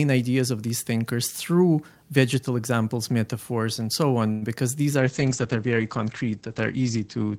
ideas of these thinkers through vegetal examples, metaphors, and so on, because these are things that are very concrete, that are easy to,